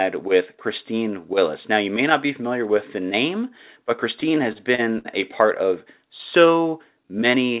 with Christine Willis. Now, you may not be familiar with the name. But Christine has been a part of so many